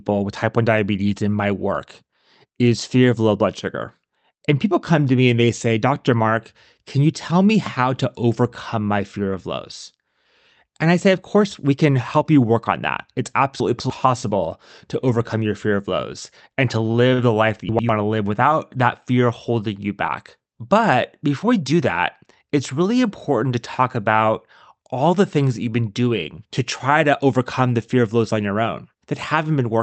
people with type 1 diabetes in my work is fear of low blood sugar. And people come to me and they say, Dr. Mark, can you tell me how to overcome my fear of lows? And I say, of course, we can help you work on that. It's absolutely possible to overcome your fear of lows and to live the life that you want to live without that fear holding you back. But before we do that, it's really important to talk about all the things that you've been doing to try to overcome the fear of lows on your own that haven't been